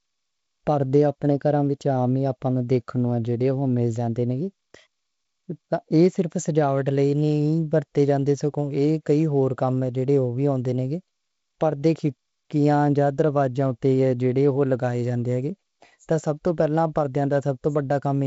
پردے اپنے کاراں وچ عام طور تے کم آؤندے، ایہ صرف سجاوٹ لئی نہیں۔ ایہ کئی ہور کم وچ وی آؤندے، کھڑکیاں تے دروازے جڑے ہوندے اوہناں تے لگ جاندے نیں۔ سب توں پہلا کم